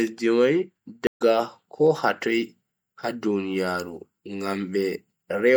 lesdi mai daga ko hatoi ha duniyaaru ngam be rewa